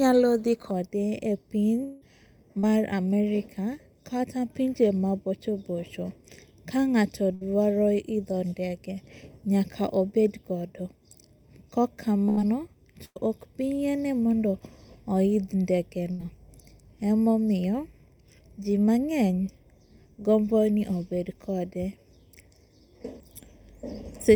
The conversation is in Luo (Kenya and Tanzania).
Inyalo dhi kode epiny mar amerika kata pinje mabocho bocho ka ng'ato dwaro idho ndege nyaka obed godo koka mano to ok biyiene mondo oidh ndegeno. Ema omiyo ji mang'eny gombo ni obed kode seche